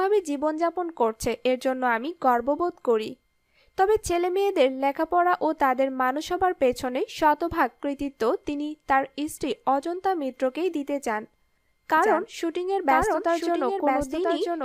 জীবনযাপন করছে এর জন্য আমি গর্ববোধ করি তবে ছেলে মেয়েদের লেখাপড়া ও তাদের মানুষ পেছনে শতভাগ কৃতিত্ব তিনি তার স্ত্রী অজন্তা মিত্রকেই দিতে চান কারণ শুটিংয়ের ব্যস্ততার জন্য কোনো দিনই